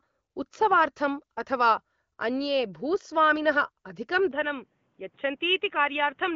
उत्सवार्थम् अथवा अन्ये भूस्वामिनः अधिकं धनं यच्छन्तीति कार्यार्थं